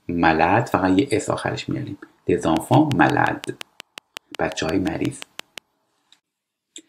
ملد فقط یه اس آخرش میاریم دزانفان ملد بچه های مریض